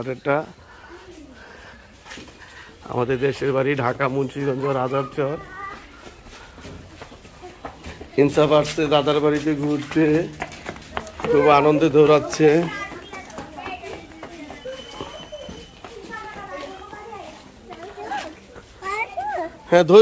ছাদেরটা আমাদের দেশের বাড়ি ঢাকা মুন্সিগঞ্জ রাজারচর ইনসাফ আসছে দাদার বাড়িতে ঘুরতে খুব আনন্দে দৌড়াচ্ছে হ্যাঁ ধরো